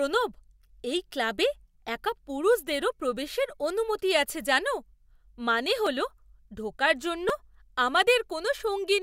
প্রণব, এই ক্লাবে একা পুরুষদেরও প্রবেশের অনুমতি আছে জানো? মানে হল ঢোকার জন্য আমাদের কোনও সঙ্গী